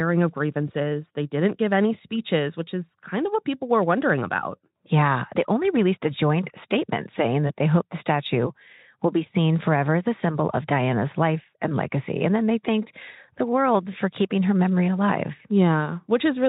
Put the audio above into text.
airing of grievances. They didn't give any speeches, which is kind of what people were wondering about. Yeah, they only released a joint statement saying that they hope the statue will be seen forever as a symbol of Diana's life and legacy. And then they thanked the world for keeping her memory alive. Yeah, which is